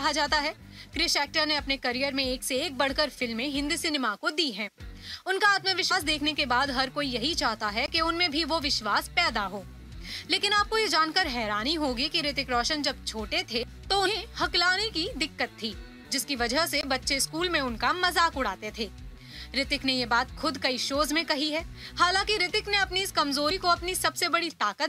कहा जाता है क्रिश एक्टर ने अपने करियर में एक से एक बढ़कर फिल्में हिंदी सिनेमा को दी हैं। उनका आत्मविश्वास देखने के बाद हर कोई यही चाहता है कि उनमें भी वो विश्वास पैदा हो लेकिन आपको ये जानकर हैरानी होगी कि ऋतिक रोशन जब छोटे थे तो उन्हें हकलाने की दिक्कत थी जिसकी वजह से बच्चे स्कूल में उनका मजाक उड़ाते थे ऋतिक ने ये बात खुद कई शोज में कही है हालांकि ऋतिक ने अपनी इस कमजोरी को अपनी सबसे बड़ी ताकत